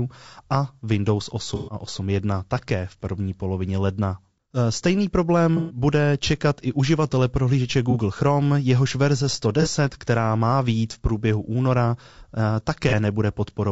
e a Windows 8 a 8.1 také v první polovině ledna e, Stejný problém bude čekat i uživatele prohlížeče Google Chrome, jehož verze 110, která má výjít v průběhu února, e, také nebude podporována